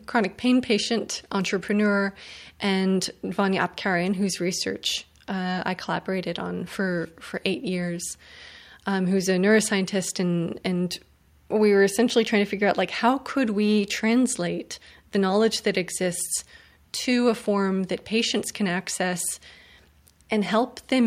chronic pain patient entrepreneur and Vania Apkarian, whose research uh, I collaborated on for for eight years, um, who's a neuroscientist and and we were essentially trying to figure out like how could we translate the knowledge that exists to a form that patients can access and help them